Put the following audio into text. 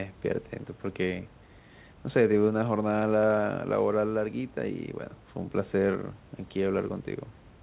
despierte. Entonces, porque, no sé, tuve una jornada la- laboral larguita y bueno, fue un placer aquí hablar contigo.